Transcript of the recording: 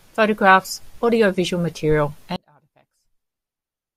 photographs, audio-visual material and artifacts.